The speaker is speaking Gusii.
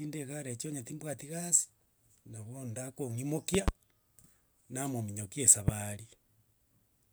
nde egaraji onye timbwati gasi, nabu bono onde akong'imokia, namomonyokia esabari.